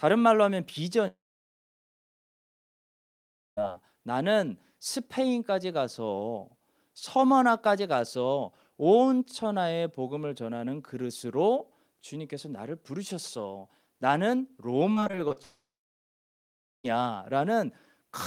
다른 말로 하면 비전이죠. 있습니다. 나는 스페인까지 가서 서머나까지 가서 온 천하에 복음을 전하는 그릇으로 주님께서 나를 부르셨어. 나는 로마를 거쳐 사람이야. 라는